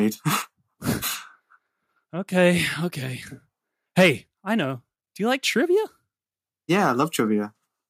weed. okay, okay. Hey, I know. Do you like trivia? Yeah, I love trivia.